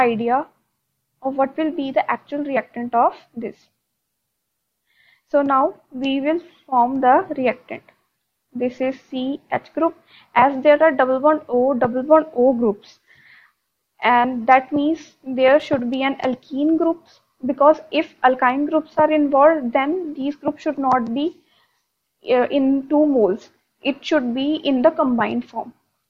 idea of what will be the actual reactant of this. So now we will form the reactant. This is CH group as there are double bond O, double bond O groups and that means there should be an alkene groups because if alkyne groups are involved then these groups should not be uh, in two moles it should be in the combined form